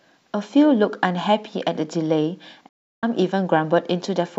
A few looked unhappy at the delay some even grumbled into their